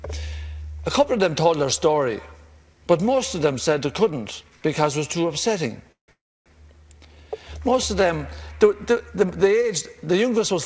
A couple of them told their story, but most of them said they couldn't because it was too upsetting. Most of them, the, the, the, the age, the youngest was